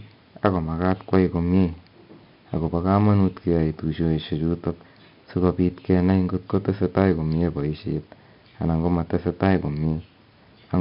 ako makat koai komye , ako pa kamanut keyae tuyoshechutok si kopit kenai ngot ko tesetai komye poishet anan ko ma tesetai komye.